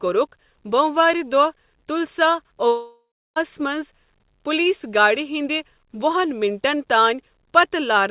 کوٚرُکھ بوموارٕ دۄہہ تُلسا ہس منٛز پُلیٖس گاڑِ ہِنٛدِ وُہَن مِنٹن تانۍ پتہ لارنہ